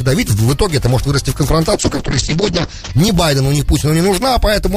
давить? В итоге это может вырасти в конфронтацию, которая сегодня ни Байдену, ни Путину не нужна, поэтому